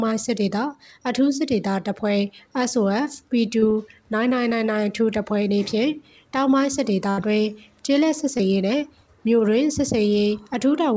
ပိုင်းစစ်ဒေသအထူးစစ်ဒေသတပ်ဖွဲ့ SOF P2 99992တပ်ဖွဲ့အနေဖြင့်တောင်ပိုင်းစစ်ဒေသတွင်ကျေးလက်စစ်စေးရေးနဲ့မြို့တွင်စစ်စေရေးအထူးတာဝ